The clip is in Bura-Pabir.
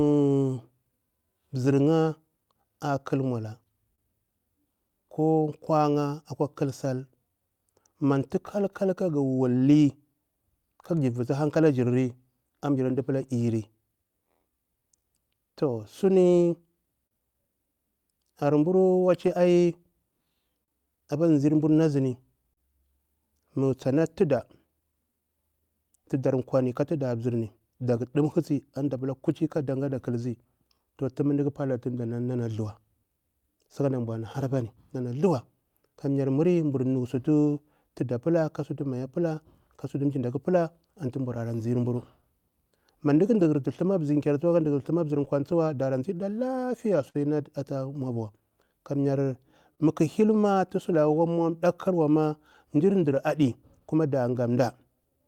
mzir ‘ya a ƙal maula ko kwa ‘ya mantu kal- kal kaga wulli kajir vusu hankala jirri ambula kajir pula eri to suni arburu waci ai apa mzir burni azini mu tsana tuda, tuda ƙwani ka tuda mzirni mu da ɗimhesi antu da pila kada ƙilsi tun mu mda ƙa palada tun mdana thuwa saka ɗa mbur na hara apani kamyar miri bumu sutu tuda pila ka maya pita ka sutu mji ɗaka pila antu mburara mzir mburu mu mdaƙa dukirtu thama mzinƙyar tsuwa ka mzir kwan tsuwa dara zinɗa lafiya sudi natu ata mauwa kanya mu ƙu hilma mu sulaka akwa mwar ɗakuwa mjir ɗar adi da gamdah